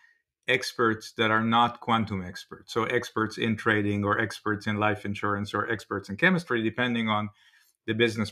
experts that are not quantum experts. So, experts in trading or experts in life insurance or experts in chemistry, depending on the business